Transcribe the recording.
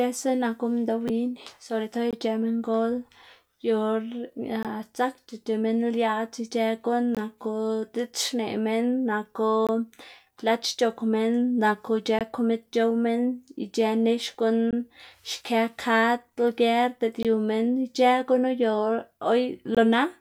ic̲h̲ësu naku minndoꞌ win sobre todo ic̲h̲ë minngol yu or dzakdac̲h̲a minn liaꞌdz ic̲h̲ë guꞌn naku diꞌdz xneꞌ minn, naku lac̲h̲ c̲h̲ok minn, naku ic̲h̲ë komid c̲h̲ow minn, ic̲h̲ë nex guꞌn xkë kad lger diꞌt yu minn ic̲h̲ë gunu yu or oy lo na